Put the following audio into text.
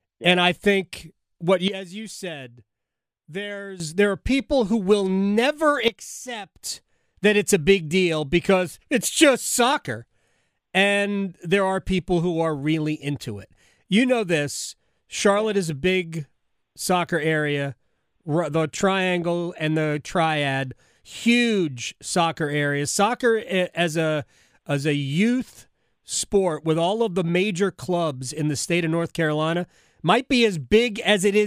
and I think what as you said, there's there are people who will never accept that it's a big deal because it's just soccer. And there are people who are really into it. You know this. Charlotte is a big soccer area. The triangle and the triad, huge soccer area. Soccer as a as a youth sport with all of the major clubs in the state of North Carolina might be as big as it is